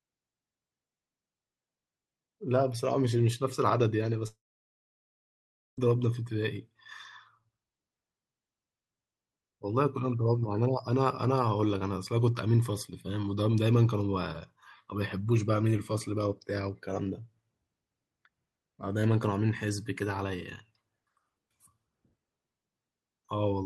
لا بصراحة مش مش نفس العدد يعني بس اتضربنا في ابتدائي والله كلنا اتضربنا يعني انا انا انا هقول لك انا اصلا كنت امين فصل فاهم وده دايما كانوا ما ما بيحبوش بقى امين الفصل بقى وبتاع والكلام ده آه، دايما كانوا عاملين حزب كده عليا يعني اه